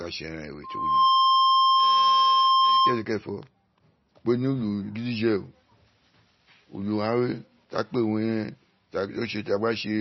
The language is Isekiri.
ka tse érèn tí o wino éè kenikẹ̀dẹ̀ kẹ́rẹ̀n fọ o kpe ní ulu gidije ó ulu gháàn we owun a kpe wiin